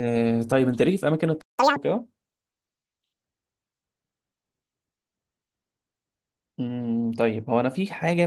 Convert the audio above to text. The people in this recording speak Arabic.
أه طيب انت ليك في اماكن الطبيعه وكده امم طيب هو انا في حاجه